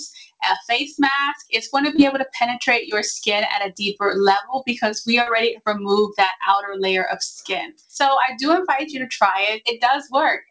a face mask, it's going to be able to penetrate your skin at a deeper level because we already removed that outer layer of skin. So I do invite you to try it. It does work